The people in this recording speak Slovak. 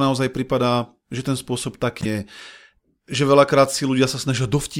naozaj pripadá, že ten spôsob taký je, že veľakrát si ľudia sa snažia dovtipiť,